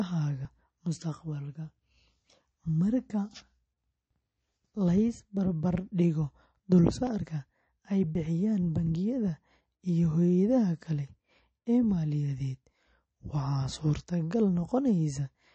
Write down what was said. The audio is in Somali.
qorshahaaga mustaqbalka. Marka la is barbar dhigo dulsaarka ay bixiyaan bangiyada iyo hay’adaha kale ee maaliyadeed, waxaa suurtagal noqonaysa